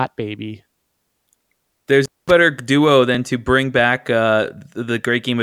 baby. There's better duo than to bring back uh, the great game